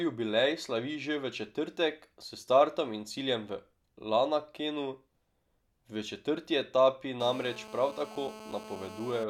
jubilej slavi že v četrtek s startom in ciljem v Lanakenu, v četrti etapi namreč prav tako napovedujejo